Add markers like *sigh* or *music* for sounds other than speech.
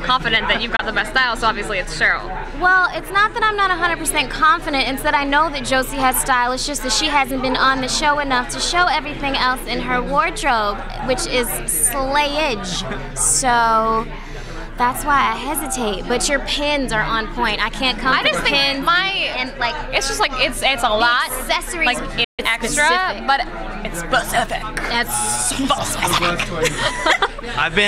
confident that you've got the best style, so obviously it's Cheryl. Well, it's not that I'm not 100% confident, it's that I know that Josie has style, it's just that she hasn't been on the show enough to show everything else in her wardrobe, which is slayage. So. That's why I hesitate. But your pins are on point. I can't come. I just think pins my and like it's just like it's it's a lot accessories, like, it's it's extra, specific. but it's specific. That's so *laughs* specific. I've been